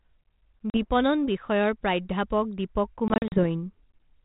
বিপণন বিষয়ৰ প্ৰাধ্যাপক দীপক কুমাৰ জৈন